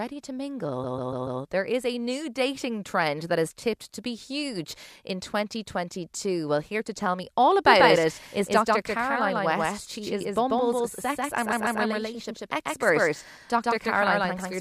ready to mingle, there is a new dating trend that is tipped to be huge in 2022. Well, here to tell me all about it is Dr. Caroline West. She is Bumble's sex and relationship expert. Dr. Caroline, thanks for your